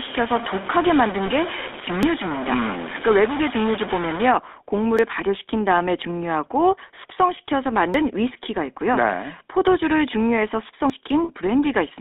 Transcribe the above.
증류시켜서 독하게 만든 게 증류주입니다. 음. 그러니까 외국의 증류주 보면요. 곡물을 발효시킨 다음에 증류하고 숙성시켜서 만든 위스키가 있고요. 네. 포도주를 증류해서 숙성시킨 브랜디가